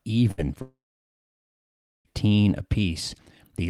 even for 15 apiece. The